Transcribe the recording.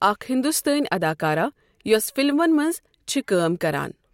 اَکھ ہِندوستٲنؠ اَداکارہ یۄس فِلمَن مَنٛز چھِ کٲم کَران.